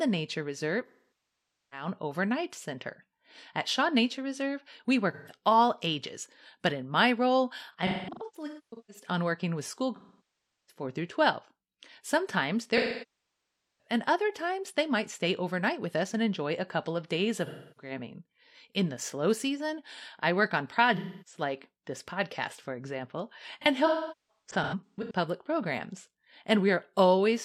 the nature reserve Overnight Center. At Shaw Nature Reserve, we work all ages, but in my role, I'm mostly focused on working with school 4 through 12. Sometimes they're and other times they might stay overnight with us and enjoy a couple of days of programming. In the slow season, I work on projects like this podcast, for example, and help out some with public programs. And we are always